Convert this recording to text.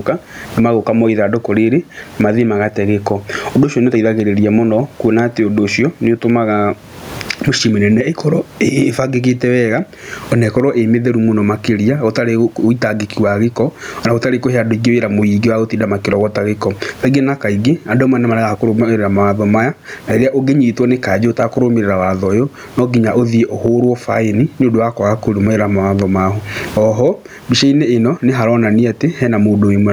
magũka moe ithandũkũ rĩrĩ, mathiĩ magate gĩko, ũndũ ũcio nĩ ĩteithagĩrĩria mũno kuona atĩ, ũndũ ũcio nĩ ũtũmaga mĩciĩ mĩnene ĩkorwo ĩbangĩkĩte wega, o na ĩkorwo ĩ mĩtheru mũno makĩria ĩtarĩ ũitangĩki wa gĩko, na gũtarĩ kũhe andũ wĩra mũingĩ wa gũkorwo makĩrogota gĩko, Kaingĩ na kaingĩ, andũ amwe nĩ maregaga kũrũmĩrĩra mawatho maya na rĩrĩa ũngĩnyitwo nĩ kanjũ ũtakũrũmĩrĩra watho ũyũ, nonginya ũthiĩ ũhũrwo baĩni nĩ ũndũ wa kwaga kũrũmĩrĩra mawatho wao, O ho mbica-inĩ ĩno nĩ haronania atĩ hena mũndũ wĩ